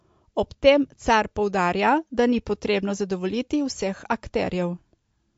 Ob tem Car poudarja, da ni potrebno zadovoljiti vseh akterjev.